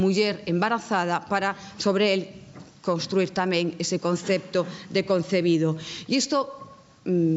muller embarazada para sobre el construir tamén ese concepto de concebido. E isto mm,